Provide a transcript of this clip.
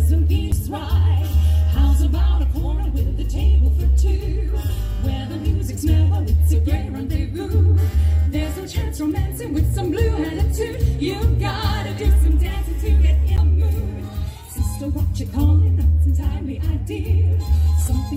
I'm feeling just right. How's about a corner with a table for two? Where the music's mellow, it's a great rendezvous. There's a chance romancing with some blue attitude. You gotta do some dancing to get the mood. Sister, what you calling? That's entirely ideal. Something